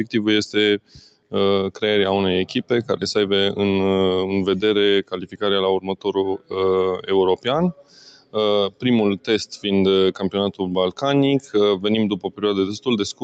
obiectivul este uh, crearea unei echipe care să aibă în, în vedere calificarea la următorul uh, european. Uh, primul test fiind uh, campionatul balcanic, uh, venim după o perioadă destul de scurtă